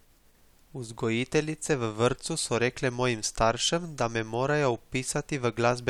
Vzgojiteljice v vrtcu so rekle mojim staršem, da me morajo vpisati v glasbeno